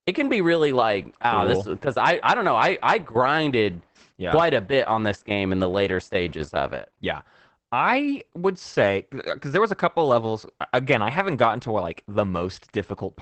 it can be really like oh cool. this because I I don't know I I grinded yeah. quite a bit on this game in the later stages of it. Yeah. I would say because there was a couple levels. Again, I haven't gotten to like the most difficult